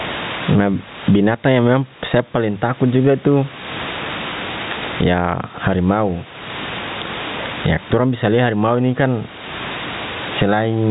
nah binatang yang memang saya paling takut juga itu yah harimau yah torang bisa lihat harimau ini kan selain